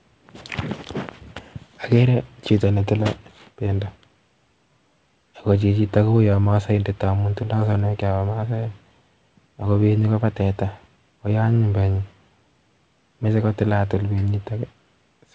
Akere chito nee tilee bendo ak ko chichito kounyo masaindek amuu tindoi sonaek chobo masaek ak kobenyii Kobo teta oyee anyiny benyii mechei kotilatil benyitok si